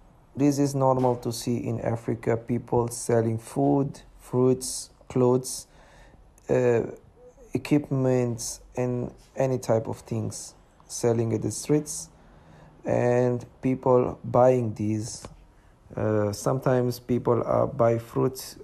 This is normal to see in Africa people selling food, fruits, clothes, uh, equipment, and any type of things selling in the streets, and people buying these. Uh, sometimes people uh, buy fruits